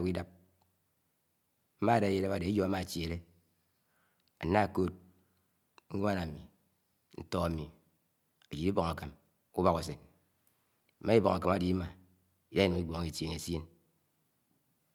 duk idap. Ɱma dáyá idáp áde, ejọ ámáchéle, anna kod nwán ami, ntör ami, ajid ibong akam úbák-áséṇ, iɱá ibọñ ákáɱ áde, imá ila inun igwoho itinhe esien